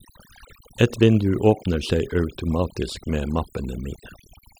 Et vindu åpner seg automatisk med mappene mine.